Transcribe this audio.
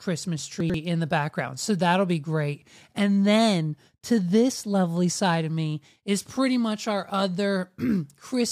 Christmas tree in the background. So that'll be great. And then to this lovely side of me is pretty much our other Christmas